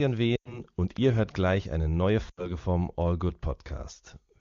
Jan Wehn und ihr hört gleich eine neue Folge vom All Good Podcast.